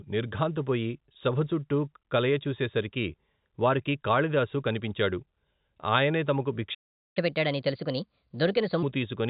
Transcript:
నిర్ఘాంతపోయి సభ చుట్టూ కలయచూసేసరికి వారికి కాళిదాసు కనిపించాడు ఆయనే తమకు బిక్షపెట్టాడని తెలుసుకుని దొరికిన సొమ్ము తీసుకుని